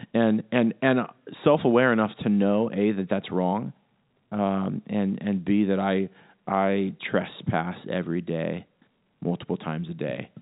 and and and self aware enough to know a that that's wrong, um, and and b that I I trespass every day, multiple times a day,